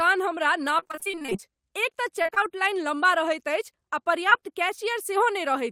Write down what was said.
दोकान हमरा नपसिन्न अछि एक तँ चेकआउट लाइन लम्बा रहैत अछि आ पर्याप्त कैशियर सेहो नहि रहैत